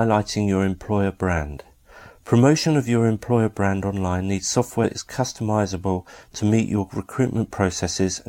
highlighting your employer brand. Promotion of your employer brand online needs software that is customizable to meet your recruitment processes